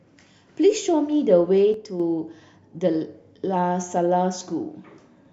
please show me the way to De La Salle School